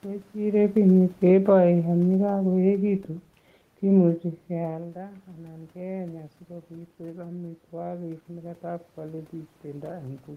ngechirek en yuu keboe yekokoekitun kimuche kealda anan keyech asikopit koik omitwokik netobokwole bik pendo en